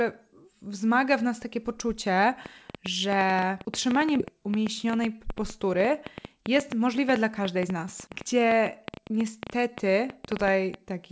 wzmaga w nas takie poczucie, że utrzymanie umięśnionej postury jest możliwe dla każdej z nas. Gdzie niestety, tutaj taki